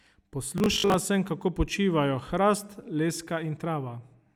Poslušala sem, kako počivajo hrast, leska in trava.